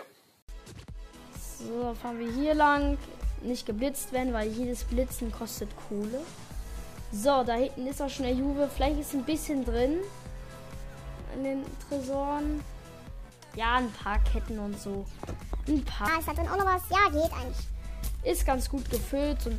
So, fahren wir hier lang. Nicht geblitzt werden, weil jedes Blitzen kostet Kohle. So, da hinten ist auch schon der Juve. Vielleicht ist ein bisschen drin. In den Tresoren. Ja, ein paar Ketten und so. Ein paar ist da drin. Auch noch was. Ja, geht eigentlich. Ist ganz gut gefüllt. So ein